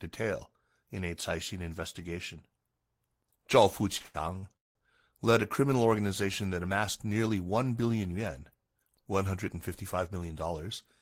detail in a Caixin investigation. Zhao Fuqiang, led a criminal organization that amassed nearly 1 billion yuan, $155 million,